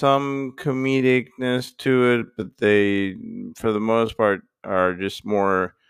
some comedicness to it, but they, for the most part, are just more